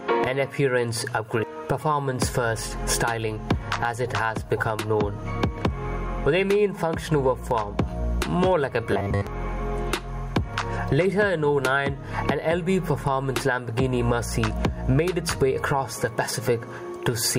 and appearance upgrade performance first styling as it has become known. Well, they mean function over form, more like a blend. Later in 09, an LB Performance Lamborghini Murci made its way across the Pacific to